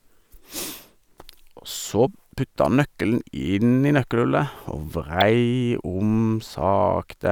Og så putta han nøkkelen inn i nøkkelhullet og vrei om sakte.